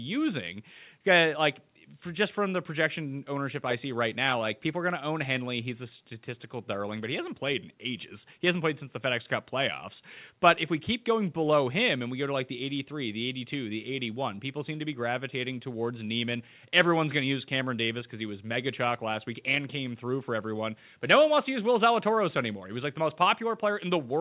using, uh, like for just from the projection ownership I see right now, like people are going to own Henley. He's a statistical darling, but he hasn't played in ages. He hasn't played since the FedEx Cup playoffs. But if we keep going below him and we go to like the 83, the 82, the 81, people seem to be gravitating towards Niemann. Everyone's going to use Cameron Davis because he was mega chalk last week and came through for everyone. But no one wants to use Will Zalatoris anymore. He was like the most popular player in the world